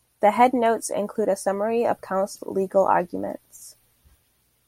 The headnotes include a summary of counsel's legal arguments.